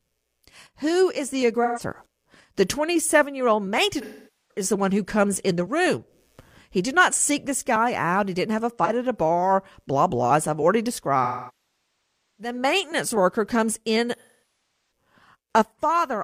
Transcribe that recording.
Who is the aggressor? The 27 year old maintenance is the one who comes in the room. He did not seek this guy out. He didn't have a fight at a bar, blah, blah, as I've already described. maintenance worker comes in A father